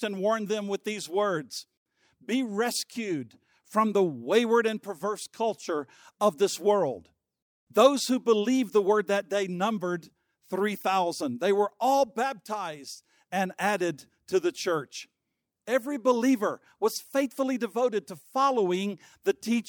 and warned them with these words Be rescued from the wayward and perverse culture of this world. Those who believed the word that day numbered 3,000. They were all baptized and added to the church. Every believer was faithfully devoted to following the